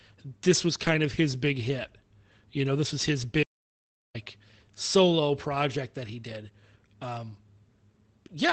this was kind of his big hit. You know, this was his big like solo project that he did. Um, yeah,